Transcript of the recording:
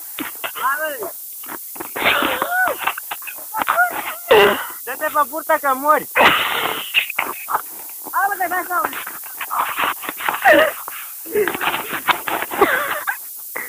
Dă-te pe burta că mori! Hai, bă, te dai sau!